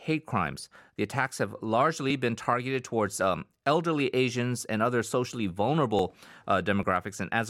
hate crimes. The attacks have largely been targeted towards um, elderly Asians and other socially vulnerable uh, demographics. And as